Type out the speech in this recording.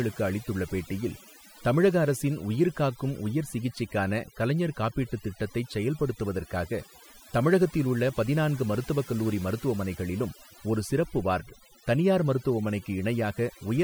அளித்துள்ள பேட்டியில் தமிழக அரசின் உயிர்காக்கும் உயர் சிகிச்சைக்கான கலைஞர் காப்பீட்டுத் திட்டத்தைச் செயல்படுத்துவதற்காக தமிழகத்தில் உள்ள பதினான்கு மருத்துவக் கல்லூரி மருத்துவமனைகளிலும் ஒரு சிறப்பு வார்ட் தனியார் மருத்துவமனைக்கு இணையாக உயர்